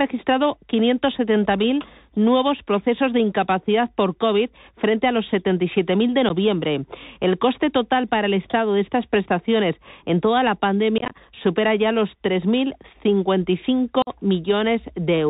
registrado 570.000 nuevos procesos de incapacidad por COVID frente a los 77.000 de noviembre. El coste total para el Estado de estas prestaciones en toda la pandemia supera ya los 3.055 millones de